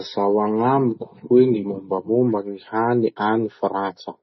Lazao agnamiko hoe gny mombamomba gny hany agny Frantsa?